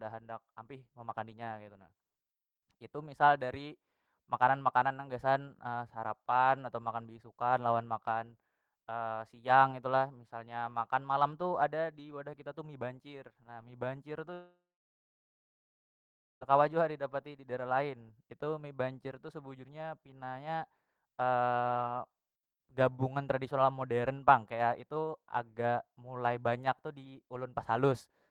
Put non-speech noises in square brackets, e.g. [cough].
handak ampih memakani nya ketu na itu misal dari makanan- makanan nang gasan [hesitation] sarapan atau makanan beisukan lawan makan [hesitation] siang ketu lah misalnya makan malam tu ada diwadah kita tu mie bancir na mie bancir tu kawa jua didapati didaerah lain itu mie bancir tu sebujurnya pina nya [hesitation] gabungan tradisional modern pang kaya itu agak mulai banyak tu di ulun pas halus